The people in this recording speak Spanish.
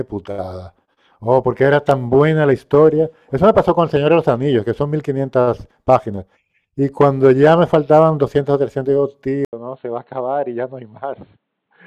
putada. Oh, porque era tan buena la historia. Eso me pasó con El Señor de los Anillos, que son 1500 páginas. Y cuando ya me faltaban 200 o 300, digo, tío, no, se va a acabar y ya no hay más.